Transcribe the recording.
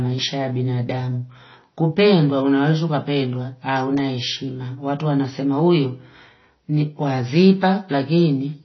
jamaisha ya binadamu. Kupemba, unawoju kapemba, auna yeshima. Watu wanasema uyu ni wazipa, lakini